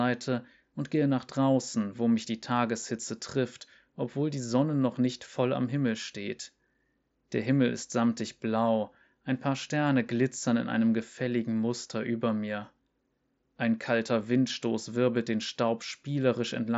Seite und gehe nach draußen, wo mich die Tageshitze trifft, obwohl die Sonne noch nicht voll am Himmel steht. Der Himmel ist samtig blau, ein paar Sterne glitzern in einem gefälligen Muster über mir. Ein kalter Windstoß wirbelt den Staub spielerisch entlang